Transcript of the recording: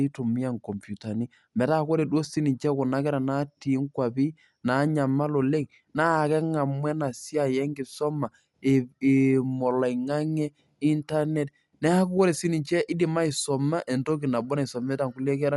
itumia CS[computer]CS metaa ore duo sininje kuna kera natii inkwapi naanyamal oleng' naa keng'amu ena siai enkisuma eimu oloing'nge CS[internet]CS neeku ore sininje iindim aisuma entoki nabo naisumita kulie kera